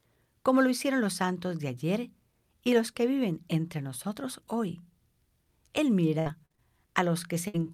como lo hicieron los santos de ayer y los que viven entre nosotros hoy. Él mira a los que se